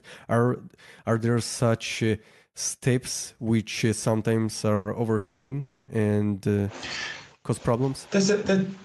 are are there such uh, steps which uh, sometimes are overseen and uh, cause problems there's a,